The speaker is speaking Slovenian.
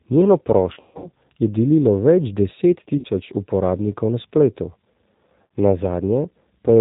Njeno prošnjo je delilo več deset tisoč uporabnikov na spletu, nazadnje pa